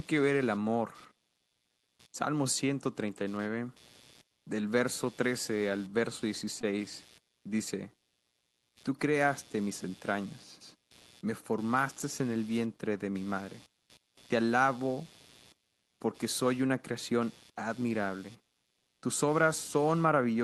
que ver el amor? Salmo 139, del verso 13 al verso 16, dice, Tú creaste mis entrañas, me formaste en el vientre de mi madre. Te alabo porque soy una creación admirable. Tus obras son